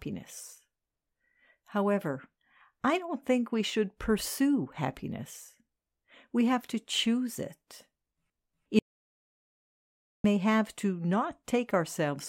happiness. However, I don't think we should pursue happiness. We have to choose it. In may have to not take ourselves